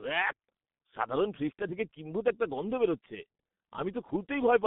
Walk! সাধারণের ফ্রিজটা থেকে কিম্ভূত একটা গন্ধ বেরোচ্ছে। আমি তো খুলতেই ভয়